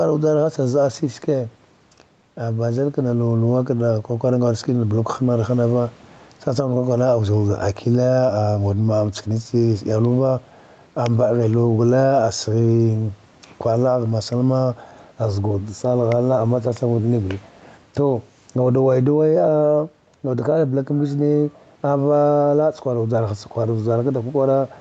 kwara vjaraha ca zida ski ski a bazala kana luwluw kada ku kwara a ski bla wude ka ghnar-hnrva, cma-cma wude ku kwara a wusila wude akile a wude mana nickena ce a hawa kra a wude ma nakhena e tse uawalara a mbahe luwa gwal a sihi kwalaba ghe muslima, azguda sallah halna amma cam-cam wude ni gwal. To a wude da wadu waya ah a kadi mbicene la-va laba kwar vjarahva kwar vjaraha ka da ka kwara